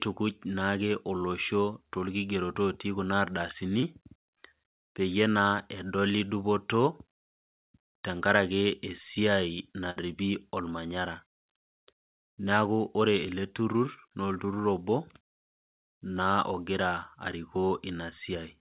neitukuj naake olosho toolkigerot otii Kuna ardasini peyie naa edoli dupoto tenkaraki esiai naaripi olmanyara. Neaku ore ele turur naa olturur obo naa ogira arikoo Ina siai.